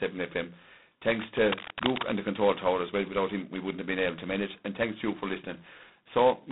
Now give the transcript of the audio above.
FM. Thanks to Luke and the control tower as well. Without him, we wouldn't have been able to manage. And thanks to you for listening. So,